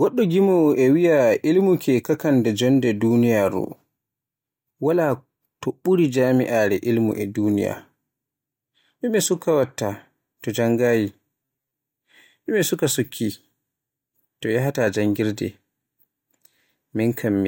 Goɗɗo gimowo e wiye ilmu ke kakanda jonnde duniyaaru, Wala to ɓuri jami'are ilmu e diniya. ɗime suka watta to janngayi? ɗume suka sukki to yahaata janngirde? min kam mi